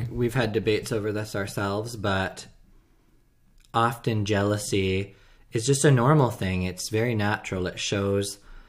we've had debates over this ourselves, but often jealousy is just a normal thing. It's very natural. It shows